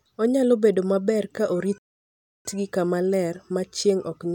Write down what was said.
Onyalo bedo maber ka oritgi kama ler mar chieng' ok